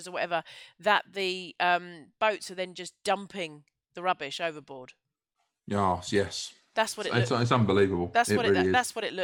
or whatever, that the um, boats are then just dumping the rubbish overboard. Yes, yes. That's what it. It's, looked, it's unbelievable. That's it what really That's what it looked